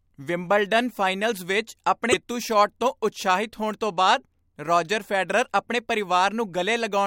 Wimbledon finals ਵਿੱਚ ਆਪਣੇ ਜੇਤੂ ਸ਼ਾਟ ਤੋਂ ਉਤਸ਼ਾਹਿਤ ਹੋਣ ਤੋਂ ਬਾਅਦ, ਰੋਜਰ ਫੈਡਰਰ ਆਪਣੇ ਪਰਿਵਾਰ ਨੂੰ ਗਲੇ ਲਗਾਉਣ